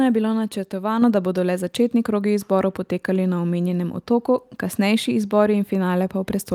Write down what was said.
je bilo načrtovano, da bodo le začetni krogi izborov potekali na omenjenem otoku, kasnejši izbori in finale pa v